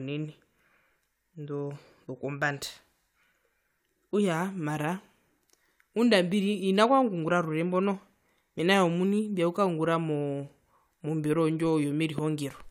zonene indo zokombanda okutja mara ngunda ambiri hina kuvanga okungura orure mbo noho mena rokutja omuni mbivanga okukaungura moo mombero ndjo yomerihongero